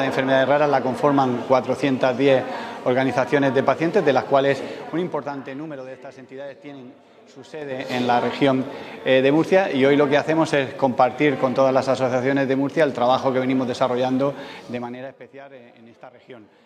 de Enfermedades Raras la conforman 410 organizaciones de pacientes, de las cuales un importante número de estas entidades tienen su sede en la región eh, de Murcia y hoy lo que hacemos es compartir con todas las asociaciones de Murcia el trabajo que venimos desarrollando de manera especial eh, en esta región.